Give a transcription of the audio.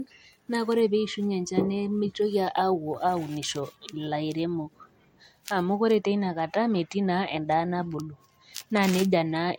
nemitoki aunisho ilaeremok amu koree teneikata naa metii naa endaa nabulu